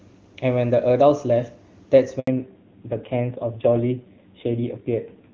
and when the adults left that's when the cans of Jolly Shandy appear